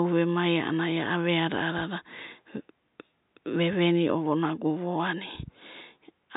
ve mai a'anana, a'a veada vevemo vonagu voani